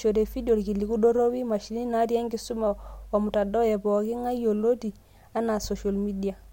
fidio, irkiliku dorropu, imashinini naati enkisuma womtandao epooki ng'ae yioloti anaa social media.